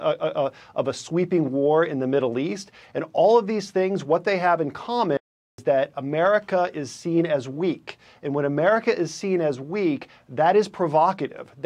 of a sweeping war in the Middle East. And all of these things, what they have in common that America is seen as weak. And when America is seen as weak, that is provocative.